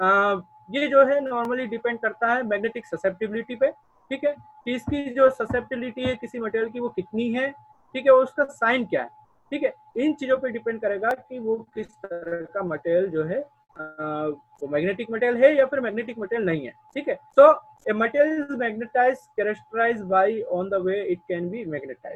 ये जो है नॉर्मली डिपेंड करता है मैग्नेटिक ससेप्टिबिलिटी पे ठीक है कि इसकी जो ससेप्टिबिलिटी है किसी मटेरियल की वो कितनी है ठीक है उसका साइन क्या है ठीक है इन चीजों पे डिपेंड करेगा कि वो किस तरह का मटेरियल जो है वो मैग्नेटिक मटेरियल है या फिर मैग्नेटिक मटेरियल नहीं है ठीक है so material is magnetise characterise by on the way it can be magnetise